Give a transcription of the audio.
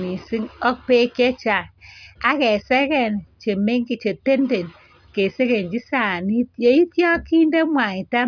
mising ak bek chechang ak keseken chetenten, kesekenchi sanit. Yeityo kinde mwaita